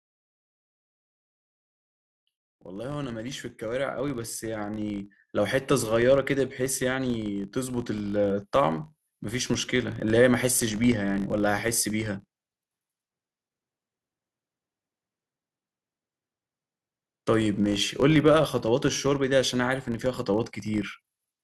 والله هو انا ماليش في الكوارع قوي بس يعني لو حته صغيره كده بحيث يعني تظبط ال- الطعم مفيش مشكله اللي هي ما احسش بيها يعني ولا هحس بيها طيب ماشي قول لي بقى خطوات الشرب دي عشان أنا عارف ان فيها خطوات كتير